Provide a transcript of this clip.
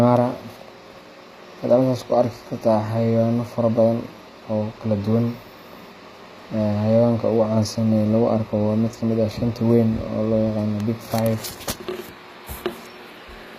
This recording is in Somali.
Mara, waxaad halkaas ku arki kartaa xayawaano fara badan oo kala duwan. Xayawaanka ugu caansan ee lagu arko waxaa